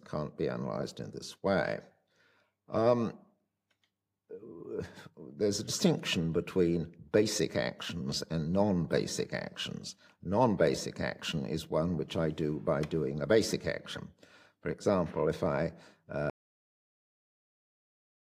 can't be analyzed in this way. Um, there's a distinction between basic actions and non basic actions. Non basic action is one which I do by doing a basic action. For example, if I uh, them,